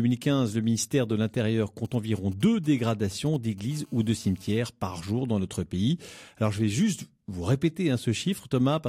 2015, ministère de l'Intérieur compte environ deux dégradations d'églises ou de cimetières par jour dans notre pays. Alors je vais juste vous répétez hein, ce chiffre, Thomas, parce